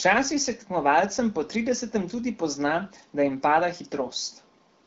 Včasih se tekmovalcem po tridesetem tudi pozna, da jim pada hitrost.